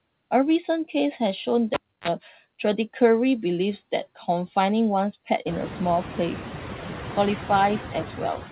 A recent case has shown the judiciary believes that confining one's pet in A small place qualifies as well